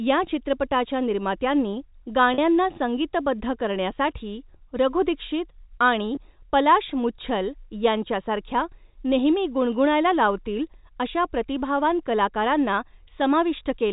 या चित्रपटाच्या निर्मात्यांनी गाण्यांना संगीतबद्ध करण्यासाठी रघु दीक्षित आणि पलाश मुच्छल यांच्यासारख्या, नेहमी गुणगुणायला लावतील अशा प्रतिभावान कलाकारांना समाविष्ट केले.